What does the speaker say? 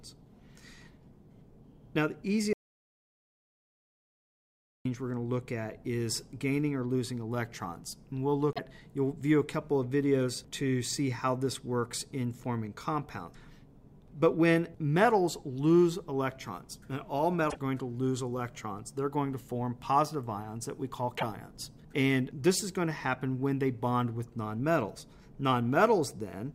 Now, the easiest change we're going to look at is gaining or losing electrons. And we'll look at, you'll view a couple of videos to see how this works in forming compounds. But when metals lose electrons, and all metals going to lose electrons, they're going to form positive ions that we call cations. And this is going to happen when they bond with nonmetals. Nonmetals then